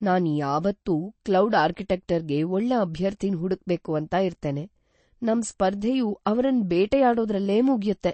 ನಾನ್ ಯಾವಾತ್ತು cloud architecture ಗೆ ಒಳ್ಳೆ ಅಭ್ಯರ್ಥಿನ್ ಹುಡುಕ್ ಬೇಕು ಅಂತ ಇರ್ತೇನೆ. ನಮ್ ಸ್ಪರ್ಧೆಯು ಅವ್ರನ್ ಬೇಟೆಯಾಡೋದ್ರಲ್ಲೇ ಮುಗ್ಯುತ್ತೆ.